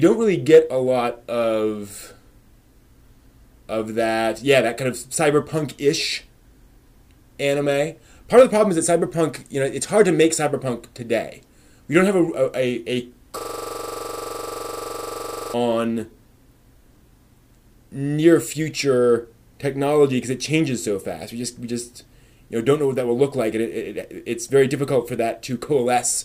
don't really get a lot of of that. Yeah, that kind of cyberpunk-ish anime. Part of the problem is that cyberpunk, you know, it's hard to make cyberpunk today. We don't have a, a, a on near future technology because it changes so fast. We just we just you know don't know what that will look like, and it, it, it's very difficult for that to coalesce